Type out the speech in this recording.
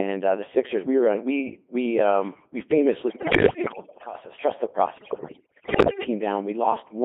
And uh, the Sixers, we were on. We we um, we famously went through this thing called the process, trust the process, where we took the team down. We lost more